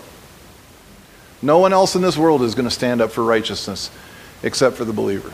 No one else in this world is going to stand up for righteousness except for the believers.